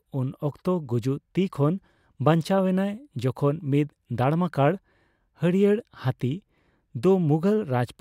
ᱩᱱ ᱚᱠᱛᱚ ᱜᱩᱡᱩᱜ ᱛᱤ ᱠᱷᱚᱱ ᱵᱟᱧᱪᱟᱣ ᱮᱱᱟᱭ ᱡᱚᱠᱷᱚᱱ ᱢᱤᱫ ᱫᱟᱲᱢᱟᱠᱟᱲ ᱦᱟᱹᱲᱭᱟᱹᱭ ᱦᱟᱹᱛᱤ ᱫᱚ ᱢᱩᱜᱷᱚᱞ ᱨᱟᱡᱽᱯᱚᱱᱚᱛ